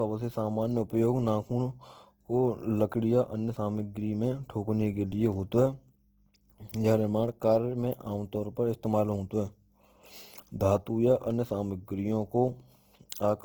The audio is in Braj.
sabase saamaany upayog nakhun ko lakadeeyaan samagree mein thokane ke lie hoto hay. Yah nirman karya mein aamataur par istemal hoto hay. Dhaatu ya anya saamagree ko akar